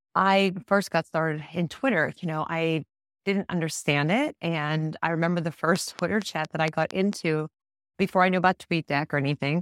I first got started in Twitter. You know, I didn't understand it. And I remember the first Twitter chat that I got into before I knew about TweetDeck or anything.